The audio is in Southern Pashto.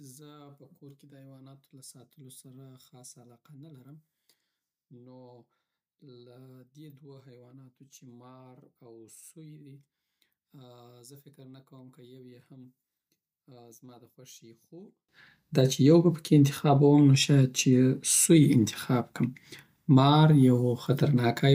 زه په کورکی دحیواناتو له ساتلو سره خاصه علاقه نلرم نو له دی دوو حیواناتو چی مار او سوی دی زه فکر نکوم که یو یی هم زما دخوښی یی خو دا چی یو به پکی انتخابوم شادی سوی انتخاب کم مار یو خطرناکه